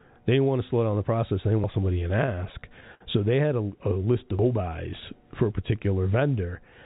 they didn't want to slow down the process. They didn't somebody and ask. So they had a, a list of go bys for a particular vendor.